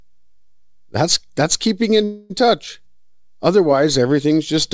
that's that's keeping in touch. Otherwise, everything's just